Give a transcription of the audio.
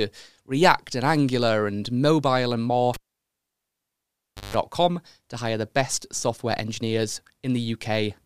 React and Angular and mobile and more. welovealfa.com to hire the best software engineers in the UK